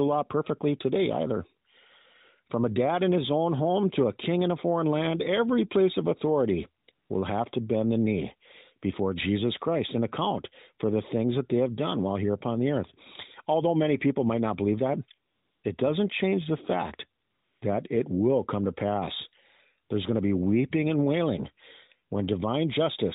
law perfectly today either. From a dad in his own home to a king in a foreign land, every place of authority will have to bend the knee before Jesus Christ and account for the things that they have done while here upon the earth. Although many people might not believe that, it doesn't change the fact that it will come to pass. There's going to be weeping and wailing when divine justice